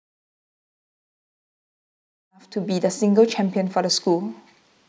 clearly allied educators are not enough to be the single champion for the school